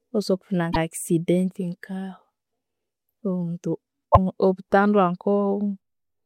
Osobora kufuna accident nkaho, obutandwa nkobwo,